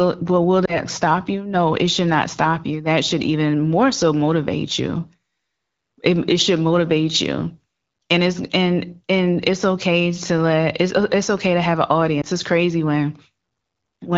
will will will that stop you? No, it should not stop you. That should even more so motivate you. It, it should motivate you. And it's and and it's okay to let it's it's okay to have an audience. It's crazy when when